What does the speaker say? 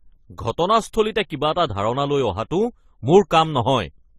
ঘটনাস্থলীতে কিবা এটা ধাৰণা লৈ অহাটো মোৰ কাম নহয়।